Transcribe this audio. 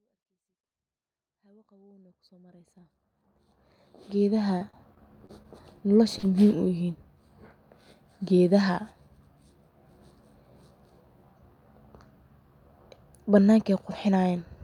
maarkeysit, gedaha nolasha muhiim uyihin oo banakey qurxinaya.